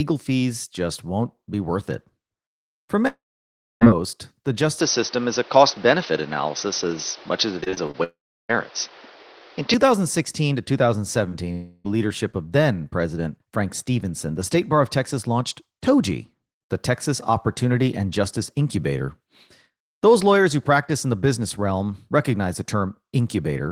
legal fees just won't be worth it? For many, most, the justice system is a cost benefit analysis as much as it is a weighing merits. In 2016 to 2017, leadership of then President Frank Stevenson, the State Bar of Texas launched TOJI, the Texas Opportunity and Justice Incubator. Those lawyers who practice in the business realm recognize the term incubator